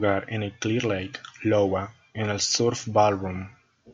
lugar en Clear Lake, Iowa, en el Surf Ballroom.